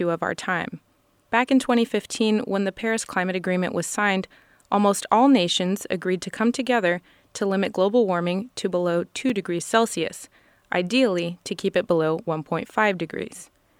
of our time. Back in 2015, when the Paris Climate Agreement was signed, almost all nations agreed to come together to limit global warming to below 2 degrees Celsius, ideally to keep it below 1.5 degrees.